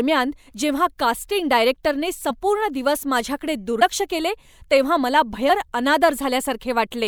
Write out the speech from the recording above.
दरम्यान जेव्हा कास्टिंग डायरेक्टरने संपूर्ण दिवस माझ्याकडे दुर्लक्ष केले तेव्हा मला भयंकर अनादर झाल्यासारखे वाटले.